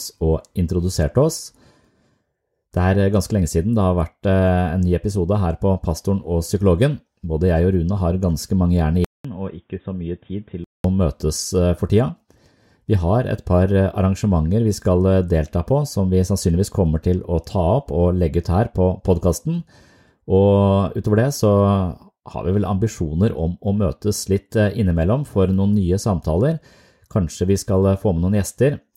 og introduserte oss. Det er eh, ganske lenge siden det har vært eh, en ny episode her på Pastoren og psykologen. Både jeg og Rune har ganske mange jern i ilden og ikke så mye tid til å møtes eh, for tida. Vi har et par arrangementer vi skal delta på som vi sannsynligvis kommer til å ta opp og legge ut her på podkasten. Og utover det så har vi vel ambisjoner om å møtes litt eh, innimellom for noen nye samtaler. Kanskje vi skal eh, få med noen gjester.